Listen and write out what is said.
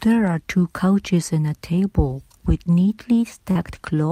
There are two couches and a table with neatly stacked